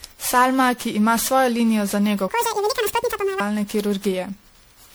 Salma, ki ima svojo linijo za nego kože, je velika nasprotnica pomlajevalne kirurgije.